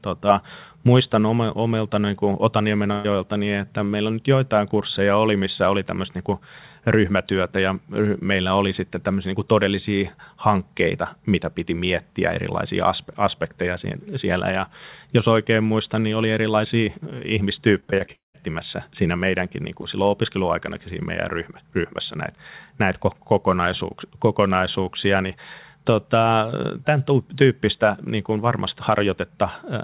tota, muistan omilta niin kuin Otaniemen ajoilta, niin että meillä on nyt joitain kursseja oli, missä oli tämmöistä niin ryhmätyötä ja meillä oli sitten tämmöisiä niin kuin todellisia hankkeita, mitä piti miettiä, erilaisia aspe- aspekteja siellä ja jos oikein muistan, niin oli erilaisia ihmistyyppejäkin miettimässä siinä meidänkin niin kuin silloin opiskeluaikanakin siinä meidän ryhmä, ryhmässä näitä, näitä kokonaisuuksia, kokonaisuuksia niin tota, tämän tyyppistä niin kuin varmasti harjoitetta